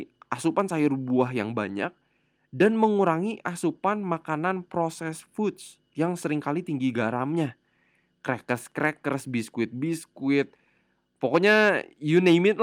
asupan sayur buah yang banyak dan mengurangi asupan makanan proses foods yang seringkali tinggi garamnya. Crackers, crackers, biskuit, biskuit, pokoknya you name it